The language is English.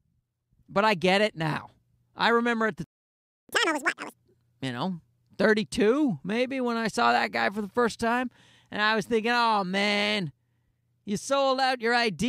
But I get it now. I remember at the time I was what? I was, you know, 32 maybe when I saw that guy for the first time. And I was thinking, oh man, you sold out your ideals.